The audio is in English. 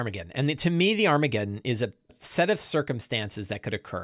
Armageddon? And the, to me the Armageddon is a set of circumstances that could occur